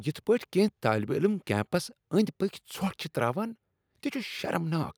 یتھ پٲٹھۍ کینٛہہ طٲلب علم کیمپسس أنٛدۍ پٔکۍ ژھۄٹھ چھ ترٛاوان، تہ چھ شرمناک۔